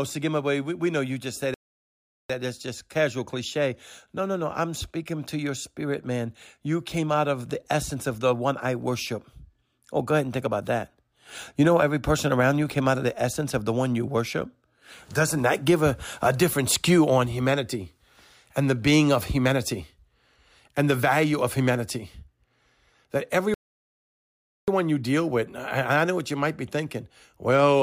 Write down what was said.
my we, we know you just say that. That's just casual cliche. No, no, no. I'm speaking to your spirit, man. You came out of the essence of the one I worship. Oh, go ahead and think about that. You know, every person around you came out of the essence of the one you worship. Doesn't that give a, a different skew on humanity and the being of humanity and the value of humanity? That everyone you deal with, I, know what you might be thinking. Well,